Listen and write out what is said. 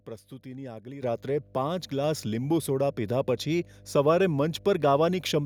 પ્રસ્તુતિની આગલી રાત્રે પાંચ ગ્લાસ લીંબુ સોડા પીધા પછી સવારે મંચ પર ગાવાની ક્ષમતા